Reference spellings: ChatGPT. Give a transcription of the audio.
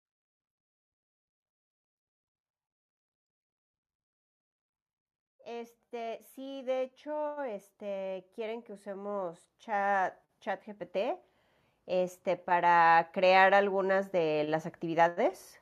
Este, sí, de hecho, este, quieren que usemos chat, chat GPT este, para crear algunas de las actividades